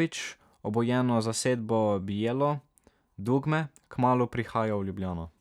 vnovič obujeno zasedbo Bijelo dugme kmalu prihaja v Ljubljano.